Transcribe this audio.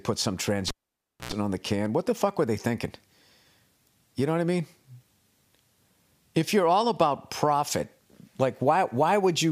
put some transgendered on the can. What the fuck were they thinking? You know what I mean? If you're all about profit, like why why would you